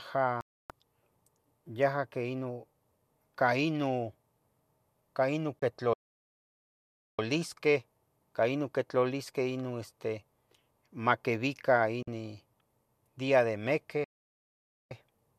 yaha yaha que ino ca ino, ca ino quitlalisqueh, ca ino quitlalisque ino este, maquibica ini día de mequeh